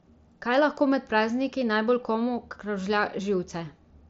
Kaj lahko med prazniki najbolj komu kravžlja živce?